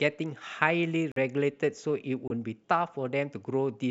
getting highly regulated so it would be tough for them to grow this